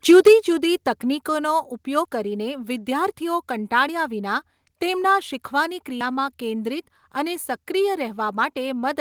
જુદી જુદી તકનીકીનો ઉપયોગ કરીને વિદ્યાર્થીઓ કંટાળ્યા વિના તેમના શીખવાની ક્રિયામાં કેન્દ્રિત અને સક્રિય રહેવા માટે મદદ